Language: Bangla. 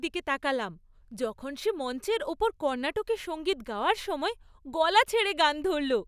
দিকে তাকালাম যখন সে মঞ্চের ওপর কর্ণাটকী সঙ্গীত গাওয়ার সময় গলা ছেড়ে গান ধরল।